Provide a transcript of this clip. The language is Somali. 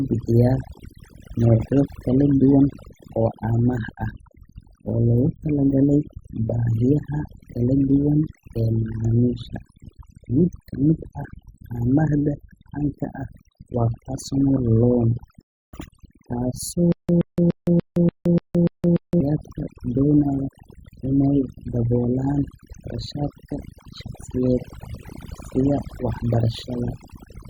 bixiya noocya kala duban oo amaah ah, mid kamid ah waa loon, taas oo shaqsiyaadka,